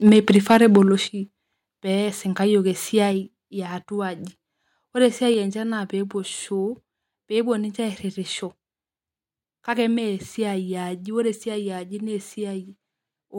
mee preferable oshi peas inkayiok esiai ee atua aji ore esiai enche naa peepuo shoo peepuo ninche airitisho kake mee esiai ee aji ore esiai ee aji naa esiai